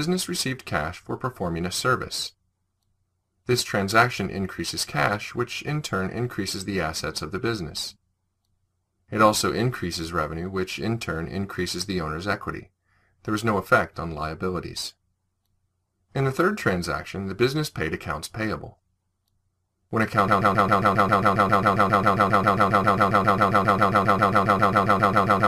business received cash for performing a service. This transaction increases cash, which in turn increases the assets of the business. It also increases revenue, which in turn increases the owner's equity. There is no effect on liabilities. In the third transaction, the business paid accounts payable. When accounts outflow,